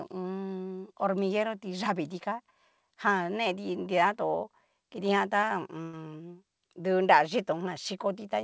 u um. hormiguero ti yaviti ká jan neti nida tó kitijan ta ho o on. du nra yitón jan xikoti ta